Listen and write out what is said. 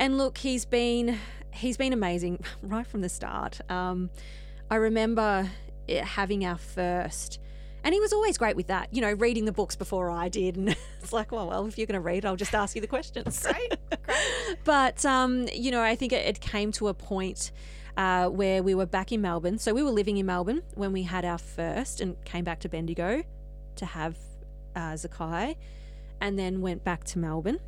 and look he's been he's been amazing right from the start um i remember having our first and he was always great with that, you know, reading the books before I did. And it's like, well, well, if you're going to read I'll just ask you the questions. great, great. But, um, you know, I think it, it came to a point uh, where we were back in Melbourne. So we were living in Melbourne when we had our first and came back to Bendigo to have uh, Zakai and then went back to Melbourne.